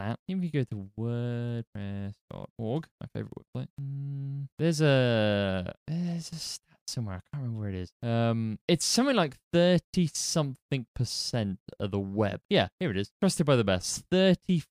If you go to wordpress.org, my favorite website, mm, there's a there's a stat somewhere. I can't remember where it is. Um, it's something like thirty something percent of the web. Yeah, here it is. Trusted by the best. Thirty